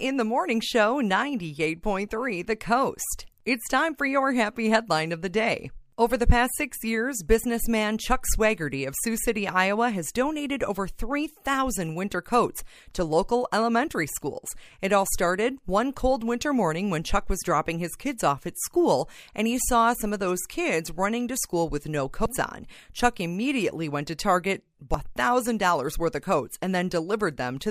in the morning show 98.3 The Coast. It's time for your happy headline of the day. Over the past six years, businessman Chuck Swaggerty of Sioux City, Iowa, has donated over 3,000 winter coats to local elementary schools. It all started one cold winter morning when Chuck was dropping his kids off at school and he saw some of those kids running to school with no coats on. Chuck immediately went to Target bought $1,000 worth of coats and then delivered them to